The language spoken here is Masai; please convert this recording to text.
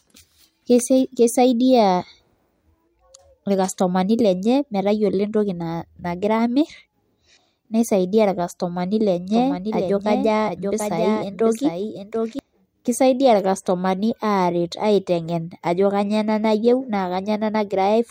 kesaidia ilkastomani lenye metayiolo entoki nagira aas nisaidia ilkastomani lenye ajo kaja entoki kisaidia sii aret metayiolo ajo kanyioo ena nayieu,